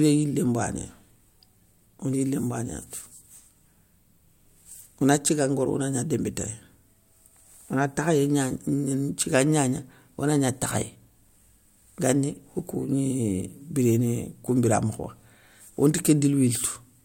yilé mbanéyani, one yilé mbané yatou. Ona tiga ngoro ona gna démba téré, ona takhayé gnagn thiga gnagna, ona gna takhayé. Gani, okou gni biréné koun mbiramokho wa. Onte ké diliwil tou